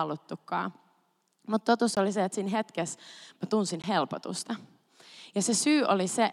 haluttukaan. Mutta totuus oli se, että siinä hetkessä mä tunsin helpotusta. Ja se syy oli se,